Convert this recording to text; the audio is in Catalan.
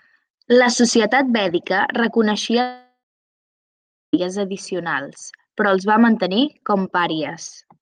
La societat vèdica reconeixia ordinàries addicionals, però els va mantenir com pàries.